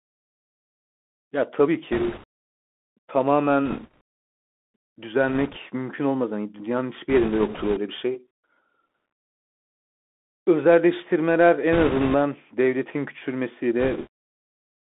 Ya tabii ki tamamen düzelmek mümkün olmaz. Hani dünyanın hiçbir yerinde yoktur öyle bir şey. Özelleştirmeler en azından devletin küçülmesiyle